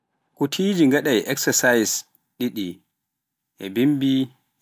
Kutiiji ngaɗai eksasiys ɗiɗi e bimbi